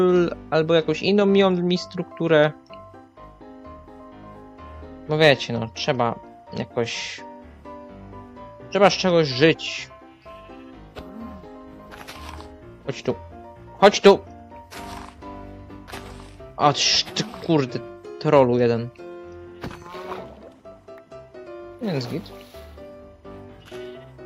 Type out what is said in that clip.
albo jakąś inną miłą mi strukturę. Bo wiecie, no, trzeba jakoś... Trzeba z czegoś żyć. Chodź tu. Chodź tu! A ty kurde, trolu jeden. Więc git.